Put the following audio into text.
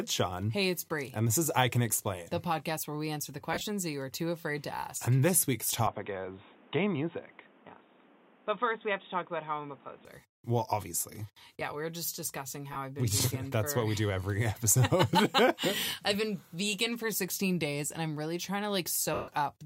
it's Sean. Hey, it's Brie. And this is I Can Explain, the podcast where we answer the questions that you are too afraid to ask. And this week's topic is gay music. Yes. But first, we have to talk about how I'm a poser. Well, obviously. Yeah, we were just discussing how I've been we, vegan. That's for... what we do every episode. I've been vegan for 16 days, and I'm really trying to like soak up